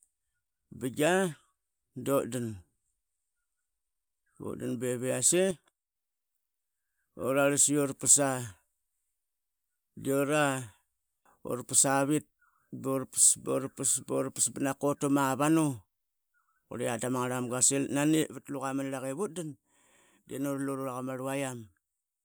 Bingia dutdan utdan be viase urarlas yurpasa urapasavit urapas burpas banaqa utu mavanu dama ngarmanga qa sil nani vat luqa ma naniraka ivutdan durlu varakama vuaiyam